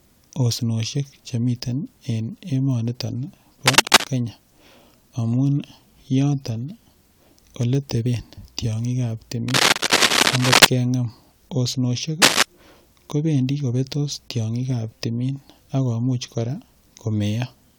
osnoshek chemiten en emoniton bo Kenya amun yoton ole teben tiongikab timin, angot kengem osnoshek kobendi kobestos tiongikab timin ak komuch koraa komeyo